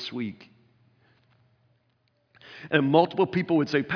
this week? And multiple people would say,